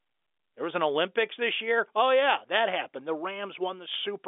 There was an Olympics this year. Oh, yeah, that happened. The Rams won the Super